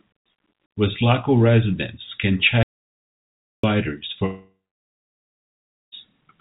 Weslaco residents can check providers for needs.